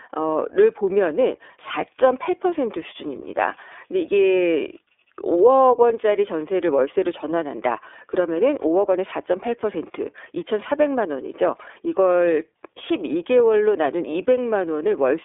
어를 보면은 4.8% 수준입니다. 근데 이게 5억 원짜리 전세를 월세로 전환한다. 그러면은 5억 원에 4.8%, 2,400만 원이죠. 이걸 12개월로 나눈 200만 원을 월세로